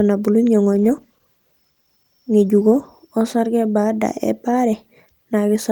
nabulunye ngonyo ngejuko osarge baada e baare naa keisapuk